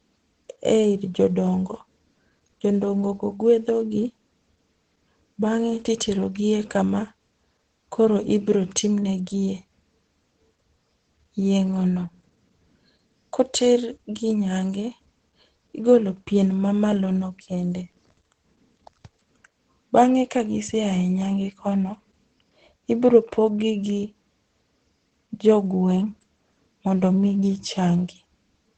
e ir jodongo, jodongogo gwedhogi bang'e titerogi e kama koro ibrotimnegie yeng'ono. Kotergi nyange, igolo pien mamalono kende, bang'e ka gisea e nyange kono, ibropoggi gi jogweng' mondo omi gichangi.